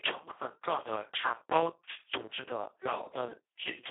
成粉状的产孢组织的老的菌株